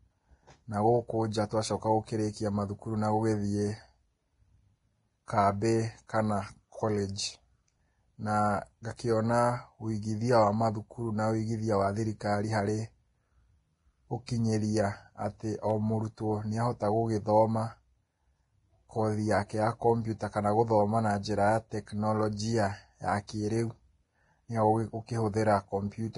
na gũkũ nja twacoka gũkĩrĩkia mathukuru na gũgĩthiĩ kambĩ kana college na ngakĩona ũigithia wa mathukuru na wĩigithia wa thirikari harĩ ũkinyĩria atĩ o mũrutwo nĩahota gũgĩthoma, kothi yake ya kOmbiuta kana gũthoma na njĩra ya teknorojia ya kĩrĩu ya gũkĩhũthĩra kombiuta